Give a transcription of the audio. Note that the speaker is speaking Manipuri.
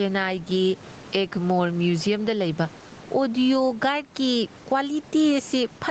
ꯆꯦꯟꯅꯥꯏꯒꯤ ꯑꯦꯒꯃꯣꯔ ꯃ꯭ꯌꯨꯖꯤꯌꯝꯗ ꯂꯩꯕ ꯑꯣꯗꯤꯑꯣ ꯒꯥꯏꯗꯀꯤ ꯀ꯭ꯋꯥꯂꯤꯇꯤ ꯑꯁꯤ